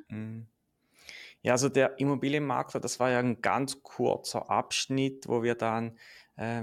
Hm. Ja, also der Immobilienmakler, das war ja ein ganz kurzer Abschnitt, wo wir dann ähm,